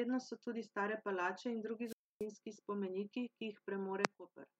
vrednost so tudi stare palače in drugi zgodovinski spomeniki, ki jih premore Koper.